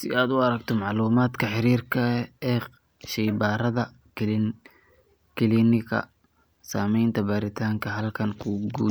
aad u aragto macluumaadka xiriirka ee shaybaarada kiliinikada, samaynta baaritaanka halkan